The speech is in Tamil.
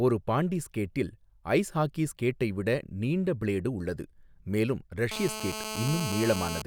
ஒரு பாண்டி ஸ்கேட்டில் ஐஸ் ஹாக்கி ஸ்கேட்டை விட நீண்ட பிளேடு உள்ளது, மேலும் 'ரஷ்ய ஸ்கேட்' இன்னும் நீளமானது.